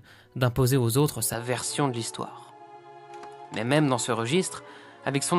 d'imposer aux autres sa version de l'histoire. Mais même dans ce registre, avec son